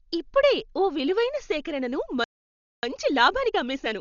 ఇప్పుడే ఓ విలువైన సేకరణను మంచి లాభానికి అమ్మేశాను.